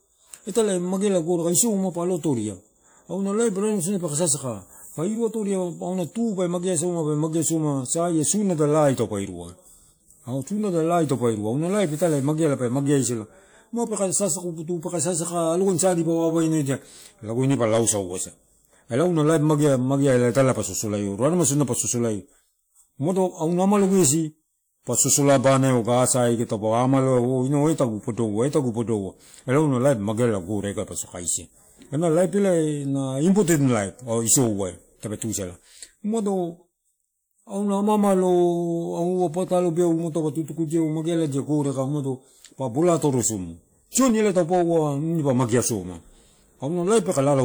italae magea gore aika isou ma pa alo atoria, auna laip peka sasaka auna tu pe magea, pe magea soma, saiai suna laa taupe irua, anua laip italae pe magea sala ma pekasasaka, sa dipa wawaino edia lago ine pa laosauasa ela ena laip magea itala pa sosolaeu, raremaisodina pa sosolaeu umado auna amalo gesi pa soso abana eu, taupe amaloaeu. Pa inau entagu podoua ela auna laip mageala ia gore aika pato kaisia, laip elae na impoten laip isouai umado, auna ama amalo, oh, patalo be'au ma taupe tutuku eu mageala dia gore aika pa bola atorosamu tioni elae pa magea soma auna laip peke la la